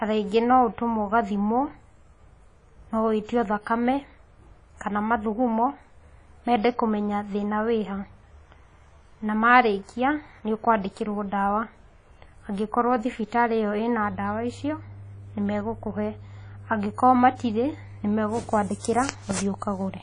ringĩ no ũtũmwo ũgathimwo, no wĩtio thakame kana mathugumo mende kũmenya thina wĩ ha. Na marĩkia nĩũkwandĩkĩrwo ndawa, angĩkorwo thibitarĩ ĩ yo ĩ na ndawa icio nĩmegũkũhe, angĩkorwo matirĩ nĩmegũkũandĩkĩra ũthiĩ ũkagũre.